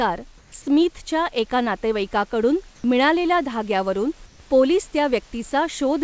स्मिथच्या एका नातेवाईकाकडून मिळालेल्या धाग्यावरून पोलिस त्या व्यक्तीचा शोध